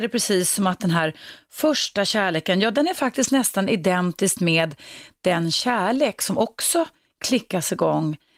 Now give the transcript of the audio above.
det precis som att den här första kärleken, ja den är faktiskt nästan identisk med den kärlek som också klickas igång